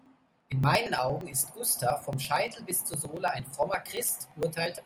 In meinen Augen ist Gustav vom Scheitel bis zur Sohle ein frommer Christ, urteilte